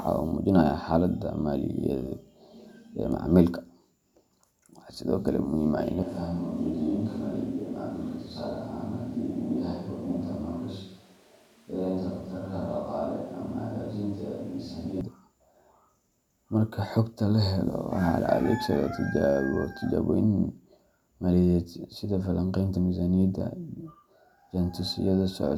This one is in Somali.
ah oo muujinaya xaaladda maaliyadeed ee macaamilka. Waxaa sidoo kale muhiim ah in la fahmo ujeeddooyinka maaliyadeed ee macaamilka tusaale ahaan, haddii uu yahay kobcinta maalgashi, yaraynta khataraha dhaqaale, ama hagaajinta miisaaniyadda. Marka xogta la helo, waxaa la adeegsadaa tijaabooyin maaliyadeed sida falanqaynta miisaaniyadda, jaantusyada socodka